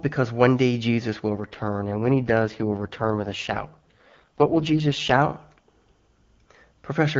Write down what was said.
because one day Jesus will return, and when he does, he will return with a shout. What will Jesus shout? Professor